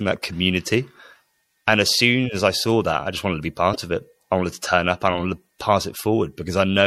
that community. And as soon as I saw that, I just wanted to be part of it. I wanted to turn up and I wanted to pass it forward because I know